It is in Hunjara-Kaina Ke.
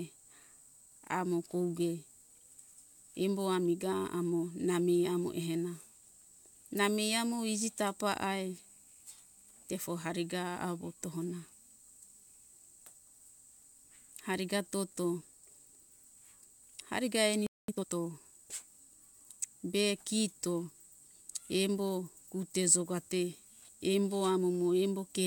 amo kouge embo amiga amo nami amo ehena na mei amo iji tapa ai fefo hariga awo to hona ariga toto ariga eni toto be kito embo ute jogate embo amomo embo